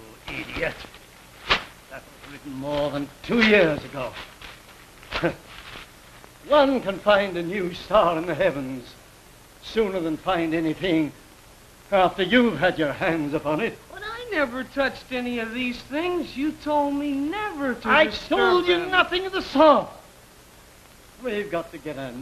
idiot written more than two years ago. One can find a new star in the heavens sooner than find anything after you've had your hands upon it. But I never touched any of these things. You told me never to. I told you them. nothing of the sort. We've got to get a